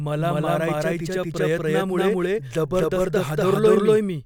मला मारायच्या तिच्या प्रयत्नामुळे जबरदस्त हादरलोय मी.